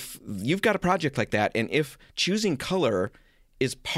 if you've got a project like that, and if choosing color is part